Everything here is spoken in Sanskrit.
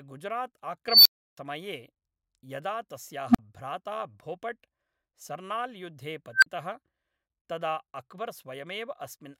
गुजरात्आक्रमणस्य समये यदा तस्याः भ्राता भोपट्, सरनाल् युद्धे पतितः, तदा अक्बर् स्वयमेव अस्मिन्